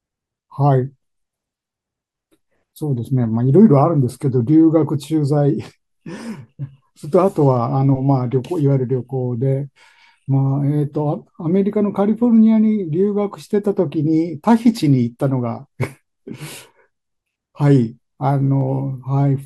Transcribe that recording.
はい。そうですね。まあ、いろいろあるんですけど、留学、駐在、それとあとは、あの、まあ、旅行、いわゆる旅行で、まあ、えっと、アアメリカのカリフォルニアに留学してた時に、タヒチに行ったのが、はい、あの、はい、フ